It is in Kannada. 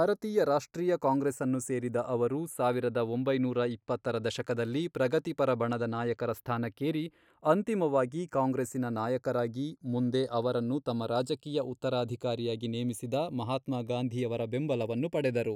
ಭಾರತೀಯ ರಾಷ್ಟ್ರೀಯ ಕಾಂಗ್ರೆಸ್ಸನ್ನು ಸೇರಿದ ಅವರು, ಸಾವಿರದ ಒಂಬೈನೂರ ಇಪ್ಪತ್ತರ ದಶಕದಲ್ಲಿ ಪ್ರಗತಿಪರ ಬಣದ ನಾಯಕರ ಸ್ಥಾನಕ್ಕೇರಿ, ಅಂತಿಮವಾಗಿ ಕಾಂಗ್ರೆಸ್ಸಿನ ನಾಯಕರಾಗಿ, ಮುಂದೆ ಅವರನ್ನು ತಮ್ಮ ರಾಜಕೀಯ ಉತ್ತರಾಧಿಕಾರಿಯಾಗಿ ನೇಮಿಸಿದ ಮಹಾತ್ಮಾ ಗಾಂಧಿಯವರ ಬೆಂಬಲವನ್ನು ಪಡೆದರು.